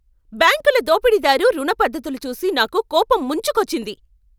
బ్యాంకుల దోపిడీదారు రుణ పద్ధతులు చూసి నాకు కోపం ముంచుకొచ్చింది.